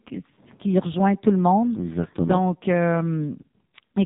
qui rejoint tout le monde. Exactement. Donc, euh,